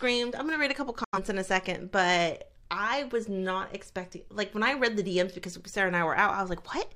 screamed. I'm gonna read a couple comments in a second, but I was not expecting, like, when I read the DMs because Sarah and I were out, I was like, what?